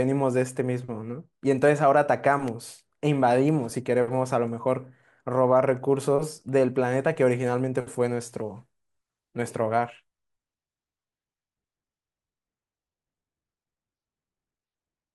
venimos de este mismo, ¿no? Y entonces ahora atacamos e invadimos y queremos a lo mejor robar recursos del planeta que originalmente fue nuestro, nuestro hogar.